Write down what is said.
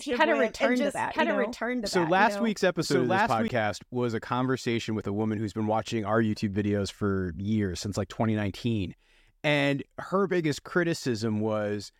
with and just kind of return to that, you know? So last week's episode of this podcast was a conversation with a woman who's been watching our YouTube videos for years, since like 2019. And her biggest criticism was